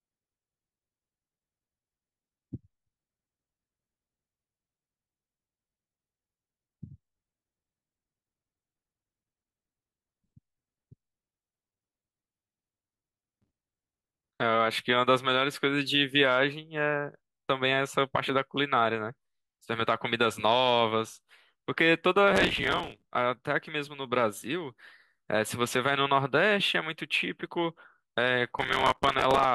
É, Eu acho que uma das melhores coisas de viagem é também essa parte da culinária, né? Experimentar comidas novas. Porque toda a região, até aqui mesmo no Brasil, É, se você vai no Nordeste, é muito típico é, comer uma panelada.